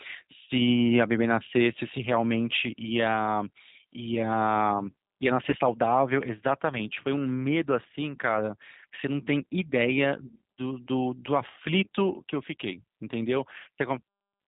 se a bebê nascesse, se realmente ia, ia, ia nascer saudável. Exatamente. Foi um medo assim, cara, que você não tem ideia do, do, do aflito que eu fiquei. Entendeu? Você